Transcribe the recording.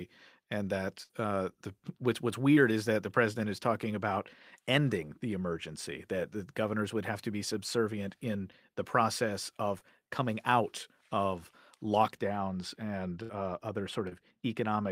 and that uh, the what's what's weird is that the president is talking about ending the emergency, that the governors would have to be subservient in the process of coming out of lockdowns and uh, other sort of economic